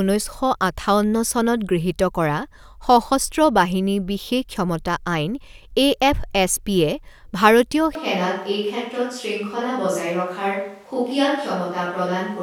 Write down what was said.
ঊনৈছ শ আঠাৱন্ন চনত গৃহীত কৰা সশস্ত্ৰ বাহিনী বিশেষ ক্ষমতা আইন এ এফ এছ পি এয়ে ভাৰতীয় সেনাক এই ক্ষেত্ৰত শৃংখলা বজাই ৰখাৰ সুকীয়া ক্ষমতা প্ৰদান